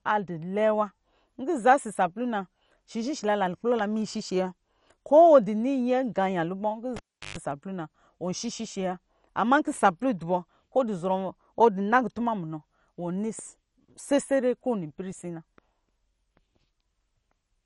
a du lɛɛ wa nkɔ aza ɔsɔ sapluu na shishi la lan kplɔ la minyɛ ishishewa ko ɔsi ni nyɛ iganyɛ lubɔ kɔ sapluu na wɔ shishishe wa ama nkɔ sapluu dubɔ kɔ wɔ du na kutuma munɔ wɔ ni s- sesere kowini avisina